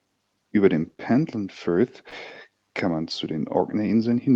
Über den Pentland Firth kann man zu den Orkneyinseln